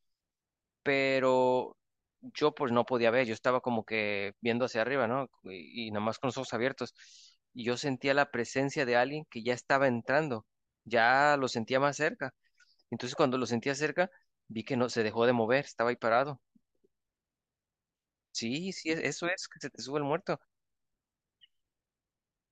pero yo pues no podía ver, yo estaba como que viendo hacia arriba, ¿no? Y, y nada más con los ojos abiertos. Y yo sentía la presencia de alguien que ya estaba entrando, ya lo sentía más cerca. Entonces cuando lo sentía cerca, vi que no se dejó de mover, estaba ahí parado. Sí, sí, es- eso es, que se te sube el muerto.